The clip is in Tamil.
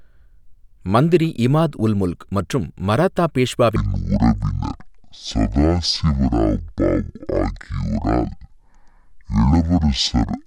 மந்திரி இமாத் உல் முல்க் மற்றும் மராத்தா பேஷ்வாவின் உறவினர் சதாசிவராவ் பாவ் ஆகியோரால் இளவரசர்